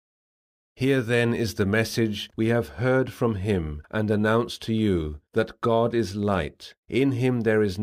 Here then is the message we have heard from Him and announced to you that God is light. In Him there is